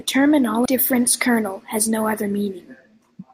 terminology "difference kernel" has no other meaning.